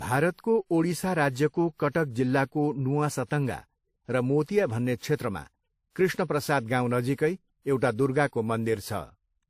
भारतको ओडिसा राज्यको कटक जिल्लाको नुआ सतङ्गा र मोतिया भन्ने क्षेत्रमा कृष्णप्रसाद गाउँ नजिकै एउटा दुर्गाको मन्दिर छ।